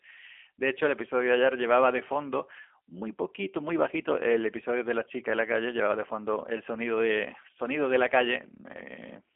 De hecho, el episodio de ayer llevaba de fondo muy poquito, muy bajito. El episodio de la chica en la calle llevaba de fondo el sonido de, sonido de la calle. Eh,